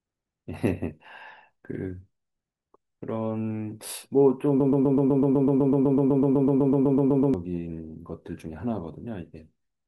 예, 그, 그런 뭐 좀 대표적인 것들 중에 하나거든요. 이게